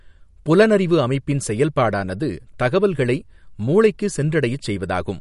புலனறிவு அமைப்பின் செயல்பாடானது தகவல்களை மூளைக்குச் சென்றடையச் செய்வதாகும்.